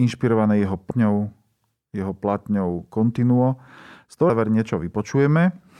inšpirované jeho platňou, jeho platňou Continuo, z ktorej záver niečo vypočujeme. E,